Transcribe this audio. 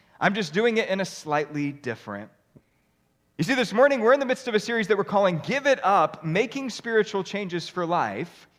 I'm just doing it in a slightly different You see, this morning we're in the midst of a series that we're calling Give It Up Making Spiritual Changes for Life.